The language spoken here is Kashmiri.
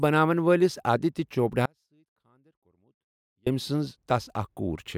بناون وٲلِس آدِتہِ چوپڈاہس ،ییمہِ سٕنز تس اكھ كوٗر چھے٘۔